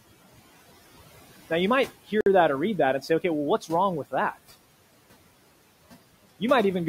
Now, you might hear that or read that and say, okay, well, what's wrong with that? You might even